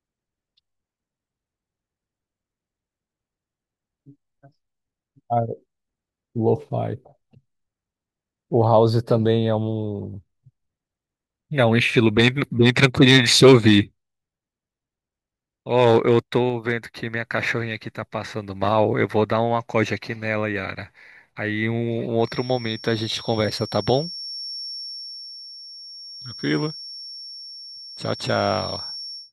Ah, Lo-fi. O house também é um. É um estilo bem, bem tranquilinho de se ouvir. Ó, eu tô vendo que minha cachorrinha aqui tá passando mal. Eu vou dar um acorde aqui nela, Yara. Aí um um outro momento a gente conversa, tá bom? Tranquilo? Tchau, tchau.